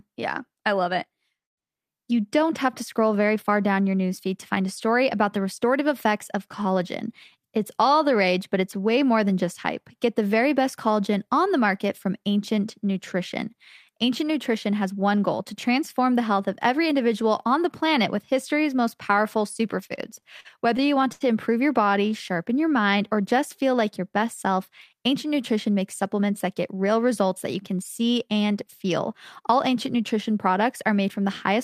Yeah. I love it. You don't have to scroll very far down your newsfeed to find a story about the restorative effects of collagen. It's all the rage, but it's way more than just hype. Get the very best collagen on the market from Ancient Nutrition. Ancient Nutrition has one goal to transform the health of every individual on the planet with history's most powerful superfoods. Whether you want to improve your body, sharpen your mind, or just feel like your best self, Ancient Nutrition makes supplements that get real results that you can see and feel. All Ancient Nutrition products are made from the highest